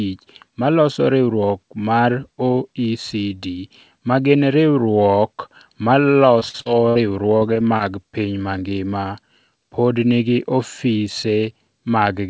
maloso riwruok mar riwruok mar OECD, ma gin riwruok maloso riwruoge mag piny mangima, pod nigi ofise maggi